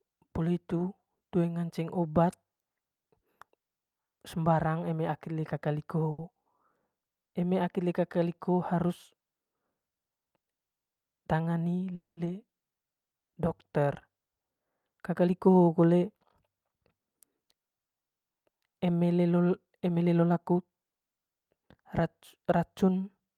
poli hitu toe ngance obat sembaraang eme aki li kaka liko ho'o eme akit li kaka liko harus ditangani lebi li dokter kaka liko hoo kole kaka liko hoo eme lelo laku racun